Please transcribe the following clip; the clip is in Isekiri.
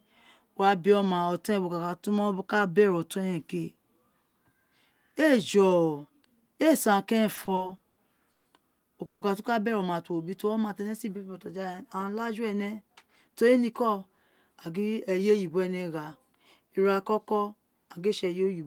wo wa bi oma otonre wo ka tu beruro ke ego o e san kerenfe wo ka ta tun ka beru oma ta ewo bi toro oma ti ene si bi botoja wa aghan kju ene tori niko ag eye oyibo ene gha ira kọkọ agin ee tsi eye oyibo